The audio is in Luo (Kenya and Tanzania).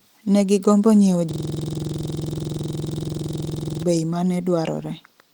Negigombo nyieo bei mane dwarore